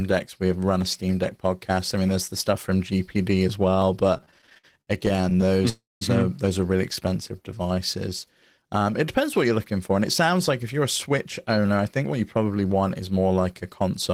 Decks. We have run a Steam Deck podcast. I mean, there's the stuff from GPD as well, but again, those mm-hmm. are those are really expensive devices. Um, it depends what you're looking for, and it sounds like if you're a Switch owner, I think what you probably want is more like a console